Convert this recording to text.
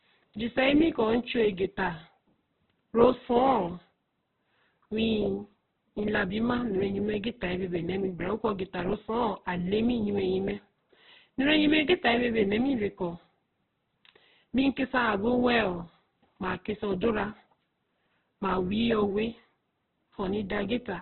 JIsɛi mi kɔ mchuegeta ro sɔɔ. nwii mlabi mma rɛ geta ebãba nɛmi. geta rɔ sɔɔ alemi nnyimɛ nnyimɛ. deri nnyimɛ egeta ebebe nɛmi bekɔ. bi nkesa aboo wɛɛɛ. mma kɛsɛ odora. mma wiiyɛ owe honey. ade ageta